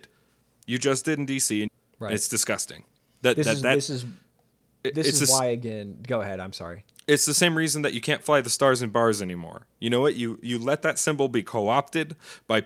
You just did in DC and Right. it's disgusting. That, this, that, is, that, this is this it, is why a, again. Go ahead. I'm sorry it's the same reason that you can't fly the stars and bars anymore. You know what? You you let that symbol be co-opted by